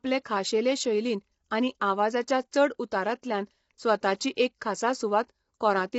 आपले खाशेले शैलीन आनी आवाजाच्या चडउतारांतल्यान स्वताची एक खासा सुवात कोरांतिल्ली.